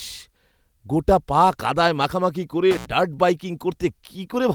গোটা পা কাদায় মাখামাখি করে ডার্ট বাইকিং করতে কি করে